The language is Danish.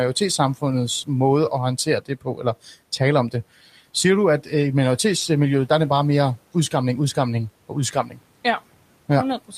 majoritetssamfundets måde at håndtere det på, eller tale om det. Siger du, at øh, i minoritetsmiljøet, der er det bare mere udskamning, udskamning og udskamning? Ja, 100